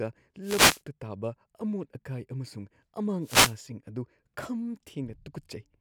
ꯂꯧꯕꯨꯛꯇ ꯇꯥꯕ ꯑꯃꯣꯠ-ꯑꯀꯥꯏ ꯑꯃꯁꯨꯡ ꯑꯃꯥꯡ-ꯑꯇꯥꯁꯤꯡ ꯑꯗꯨ ꯈꯝ ꯊꯦꯡꯅ ꯇꯨꯀꯠꯆꯩ,